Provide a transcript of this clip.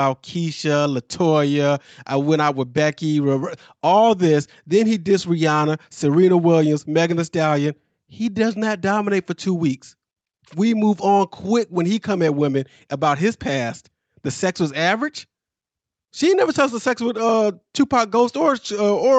about Keisha, Latoya, uh, I went out with Becky, all this. Then he diss Rihanna, Serena Williams, Megan Thee Stallion. He does not dominate for two weeks. We move on quick when he come at women about his past. The sex was average. She never tells the sex with uh, Tupac Ghost or uh, or